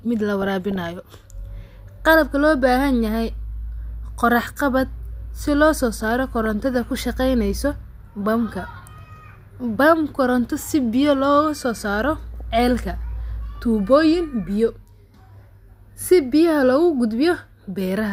mid lawarabinayo. Qalabaka loo bahanyahay qurax qabaad sidha lososaaro korontadha ku shageynayso pump ka.pump koronta sidhi biyo logososaaro ceelka tuboyiin biyo si biyaha loga gudbiyo beeraha.